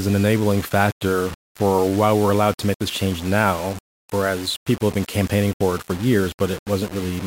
is an enabling factor for why we're allowed to make this change now, whereas people have been campaigning for it for years, but it wasn't really